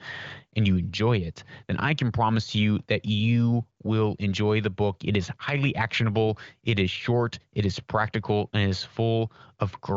and you enjoy it, then I can promise you that you will enjoy the book. It is highly actionable, it is short, it is practical, and it is full of